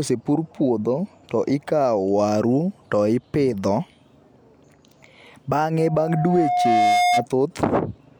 osepur puodho to ikaw waru to ipidho, bange bang dweche mathoth